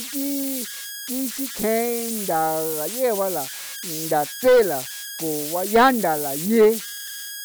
ti sikjee nthaa ngayee ba la ndatse la ko bayaa ntha la ye